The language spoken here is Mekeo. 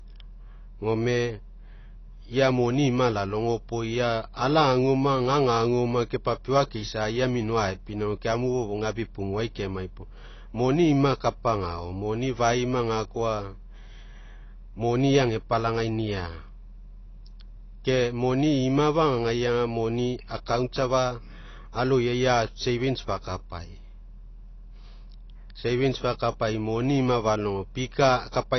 Gome ia moni ima alalogo puo ia ala aguoma ia ga agagu oma ke papiau akeisaa ia minoa aepinauga ke amu fofougai afipuguai kemai, moni ima kapa agao moni faima gakoa moni agepalagainia. Ke moni ima fagagai aga moni account safa aloiai ia savings fakapai, savings fakapai moni ima falogo pika kapaina